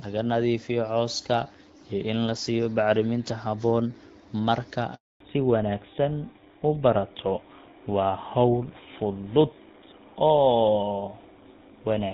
laga nadiifiyo cawska iyo in la siiyo bacriminta habboon. Marka si wanaagsan u barato, waa hawl fudud oo